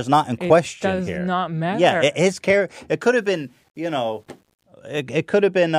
is not in it question does here. Does not matter. Yeah, it, his character. It could have been, you know, it, it could have been.